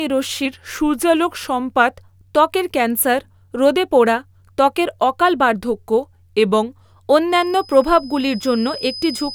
রশ্মির সূর্যালোক সম্পাত ত্বকের ক্যান্সার, রোদে পোড়া, ত্বকের অকাল বার্ধক্য এবং অন্যান্য প্রভাবগুলির জন্য একটি ঝুঁকির